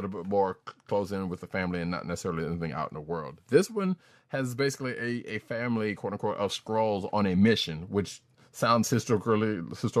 bit more close in with the family and not necessarily anything out in the world. This one has basically a, a family, quote unquote, of Skrulls on a mission, which sounds historically